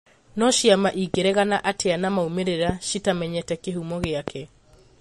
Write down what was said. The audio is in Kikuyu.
No ciama ĩngeregana atĩa na maumĩrĩra citamenyete kĩhumo gĩake